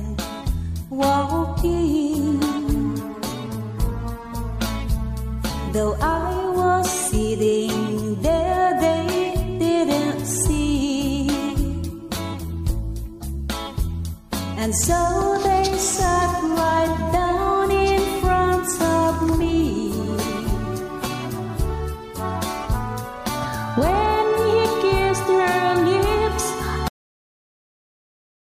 Though I was sitting there, they didn't see. And so they sat right down in front of me.